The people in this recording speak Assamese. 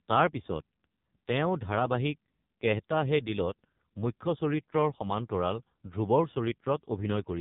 তাৰ পিছত, তেওঁ ধাৰাবাহিক কেহতা হে দিলত মুখ্য চৰিত্ৰৰ সমান্তৰাল ধ্ৰুৱৰ চৰিত্ৰত অভিনয়